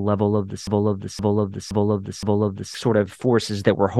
level of the sort of forces that were